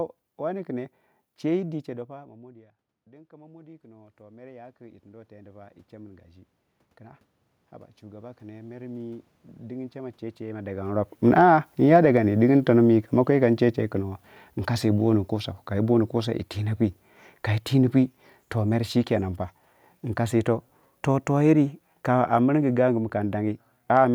kopa nche neha min chiyii di che do ma modiya dinain kama modi pa ya ku bi tindu wei tei aba shugaba din che ma chece ma Dagan rop nyadagani kama kwei kan checei nkasi yi bunu kusau yi twiina pu twinipu mere chikenen nkasi ito toh tayiri gangumu kan dangi a